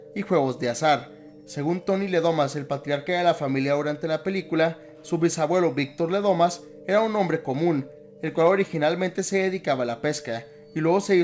y juegos de azar, según Tony Ledomas, el patriarca de la familia durante la película, su bisabuelo Víctor Ledomas era un hombre común, el cual originalmente se dedicaba a la pesca y luego se